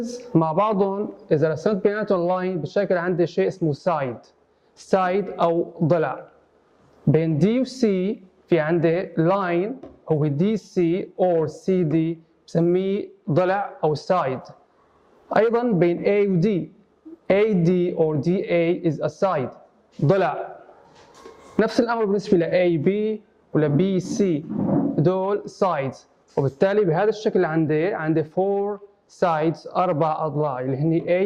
مع بعضهم إذا رسمت بيناتهم لاين بشكل عندي شيء اسمه side side أو ضلع بين D و C في عندي لاين هو DC or CD بسميه ضلع أو side أيضا بين A و D AD or DA is a side ضلع نفس الامر بالنسبه ل اي بي ولا بي سي دول sides وبالتالي بهذا الشكل عندي عندي 4 sides اربع اضلاع اللي هن اي